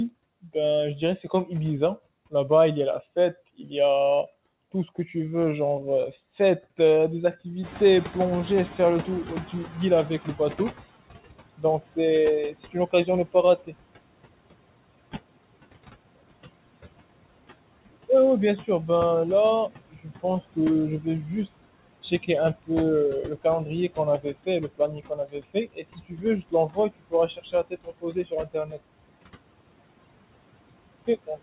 ben, je dirais que c'est comme Ibiza. Là-bas, il y a la fête, il y a tout ce que tu veux, genre euh, fête, euh, des activités, plonger, faire le tour du- d'île avec le bateau. Donc c'est c'est une occasion à ne pas rater. Oui, oui, bien sûr. Ben là, je pense que je vais juste checker un peu euh, le calendrier qu'on avait fait, le planning qu'on avait fait. Et si tu veux, je te l'envoie et tu pourras chercher à tête reposée sur Internet. Ok, donc,